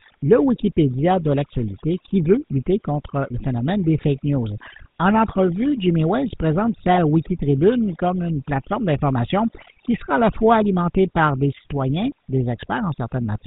le Wikipédia de l'actualité qui veut lutter contre le phénomène des fake news. En entrevue, Jimmy Wales présente sa Wikitribune comme une plateforme d'information qui sera à la fois alimentée par des citoyens, des experts en certaines matières,